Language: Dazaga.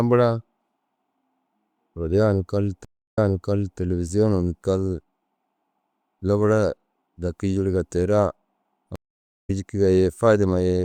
lamburaa rodiyaa ni kal têlebiziyũ ni kal labara zaka yûniriga teraa gîyikiŋa ye faidama ye